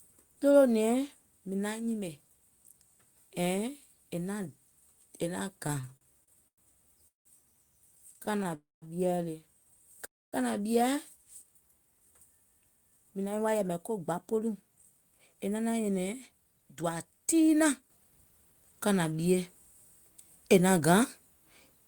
ɗolònɛ̀ɛŋ mìŋ naŋ nyìmè è naŋ gàŋ, kànà bieɛ̀ le, kànà bieɛ̀, mìŋ naiŋ wa yɛ̀mɛ̀ ko Gbàpolù, è naŋ naàŋ nyɛ̀nɛ̀ŋ dòà tiinàŋ, kànà ɓie, è naŋ gàŋ,